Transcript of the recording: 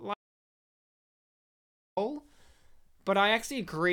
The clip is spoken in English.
like control. But I actually agreed